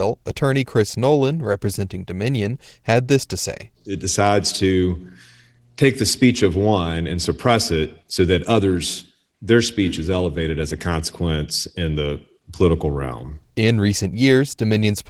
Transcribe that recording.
bill, attorney Chris Nolan, representing Dominion, had this to say It decides to take the speech of one and suppress it so that others, their speech is elevated as a consequence in the political realm. In recent years, Dominion's